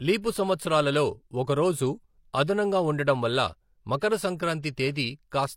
leap సంవత్సరాలలో ఒక రోజు అదనంగా ఉండడం వల్ల, మకర సంక్రాంతి తేదీ కాస్త